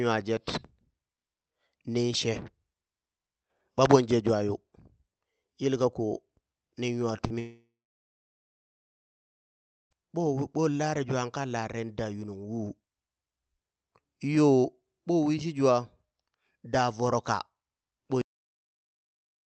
nwajet, niŋshe, ɓaɓon jejua yo, yel kako niŋ nwa timini ɓo u ɓon lare jua ka larere da yunung wuu, yoo ɓo wishi jua da voroka ɓo